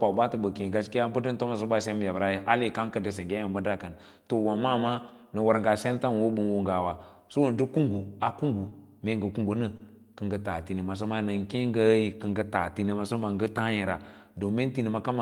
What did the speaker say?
kwai ɓaatə ɓə keẽ gns kiya a ɓə nɗən tomsə səba sem yabra ale kam kə ndə sengge enbəɗa kən to wà maawâ nə wər ngaa sentam wo ɓən wo ngawa avuwa a kunggu mee ngə kungu nə kə tas tinima wâ nən keẽ ngəí kə ngə tas tinima səma ngə taã yə ra domin tinima kama